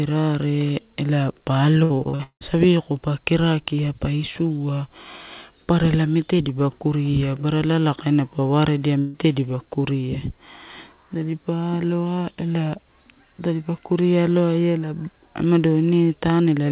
rae ela pa aloa, savioko pa kerakia pa isua, papara ela mete dipa kuria. Barala ala kaina pa waredia mete dipa kuria, tadipa aloa ela, tadipa kuri aloaia ela umado ine tanela